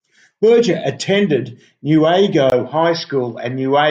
Berger attended Newaygo High School in Newaygo,